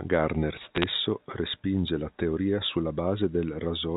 Gardner stesso respinge la teoria sulla base del Rasoio